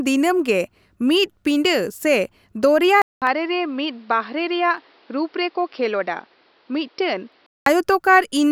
ᱫᱤᱱᱟᱹᱢ ᱜᱮ ᱢᱤᱫ ᱯᱤᱸᱰᱟᱹ ᱥᱮ ᱫᱚᱨᱭᱟ ᱫᱷᱟᱨᱮ ᱨᱮ ᱢᱤᱫ ᱵᱟᱦᱨᱮ ᱨᱮᱭᱟᱜ ᱨᱩᱯ ᱨᱮᱠᱚ ᱠᱷᱮᱞᱚᱸᱰᱟ, ᱢᱤᱫ ᱴᱟᱝ ᱟᱭᱚᱛᱚᱠᱟᱨ